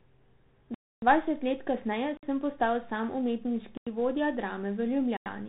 Dvajset let kasneje sem postal sam umetniški vodja Drame v Ljubljani.